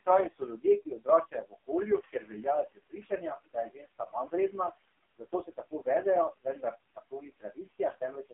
strani so ljudje, ki odraščajo v okolju, kjer veljajo prepričanja, da je ženska manjvredna, zato se tako vedejo, vendar pa to ni tradicija, temveč